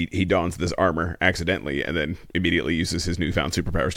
he dons this armor accidentally and then immediately uses his newfound superpowers to